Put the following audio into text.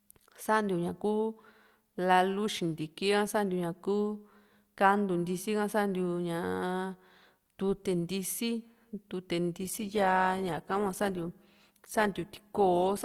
santiu ña ku lalu xintiki a santiu ña ku kantu ntisi ka santiu ñaa tute ntisi tute ntisi yaa ñaka hua santiu santiu tikoo